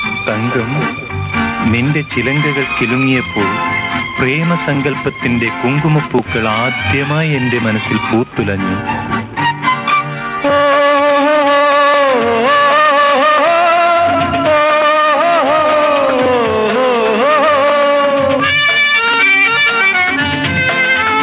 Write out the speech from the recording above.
തങ്കം നിന്റെ ചിലങ്കകൾ കിലുങ്ങിയപ്പോൾ പ്രേമസങ്കല്പത്തിന്റെ കുങ്കുമപ്പൂക്കൾ ആദ്യമായി എന്റെ മനസ്സിൽ പൂത്തുലഞ്ഞു